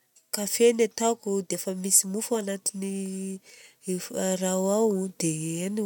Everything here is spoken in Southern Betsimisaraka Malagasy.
café ny ataoko, dia efa misy mofo anatiny raha ao dia ireny